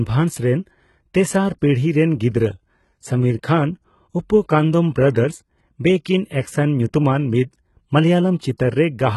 ᱥᱟᱱᱵᱷᱟᱥ ᱨᱮᱱ ᱛᱮᱥᱟᱨ ᱯᱤᱲᱦᱤ ᱨᱮᱱ ᱜᱤᱫᱽᱨᱟᱹ Samir Khan, Uppukandam brothers back in action ᱧᱩᱛᱩᱢᱟᱱ ᱢᱤᱫ ᱢᱟᱞᱭᱟᱞᱚᱢ ᱪᱤᱛᱟᱹᱨ ᱨᱮᱭ ᱜᱟᱦᱟᱣ